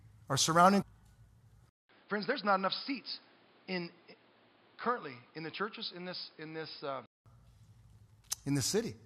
our surrounding friends, there's not enough seats in currently in the churches in this in this uh, in this city.